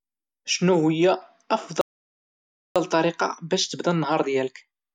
شنوهيا افضل طريقة باش تبدا النهار ديالك؟